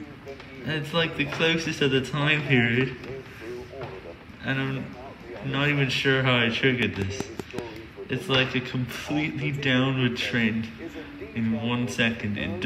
It's like the closest of the time period. And I'm not even sure how I triggered this. It's like a completely downward trend in one second. It